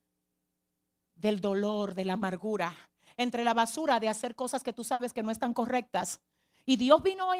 del dolor, de la amargura, entre la basura de hacer cosas que tú sabes que no están correctas. Y Dios vino hoy